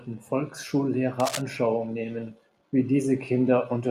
Volksschullehrer Anschauung nehmen, wie diese Kinder